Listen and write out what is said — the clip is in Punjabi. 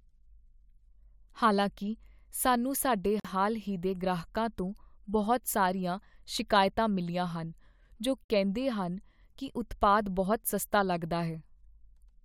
ਹਾਲਾਂਕਿ, ਸਾਨੂੰ ਸਾਡੇ ਹਾਲ ਹੀ ਦੇ ਗ੍ਰਾਹਕਾਂ ਤੋਂ ਬਹੁਤ ਸਾਰੀਆਂ ਸ਼ਿਕਾਇਤਾਂ ਮਿਲੀਆਂ ਹਨ ਜੋ ਕਹਿੰਦੇ ਹਨ ਕੀ ਉਤਪਾਦ ਬਹੁਤ ਸਸਤਾ ਲੱਗਦਾ ਹੈ।